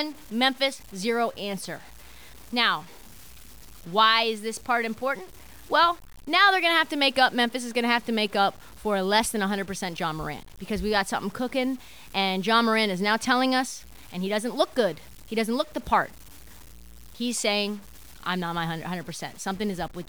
Memphis, zero answer. Now, why is this part important? Well, now they're going to have to make up. Memphis is going to have to make up for less than 100% Ja Morant because we got something cooking. And Ja Morant is now telling us, and he doesn't look good. He doesn't look the part. He's saying, I'm not my 100%. Something is up with